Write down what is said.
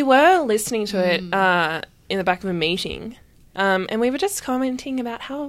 were listening to it hmm. uh, in the back of a meeting. Um, and we were just commenting about how